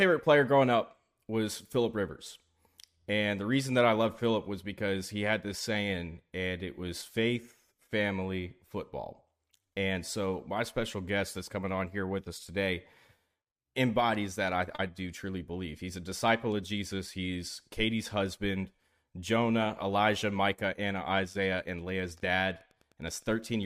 favorite player growing up was Philip Rivers. And the reason that I love Philip was because he had this saying, and it was faith, family, football. And so, my special guest that's coming on here with us today embodies that I, I do truly believe. He's a disciple of Jesus, he's Katie's husband, Jonah, Elijah, Micah, Anna, Isaiah, and Leah's dad, and a 13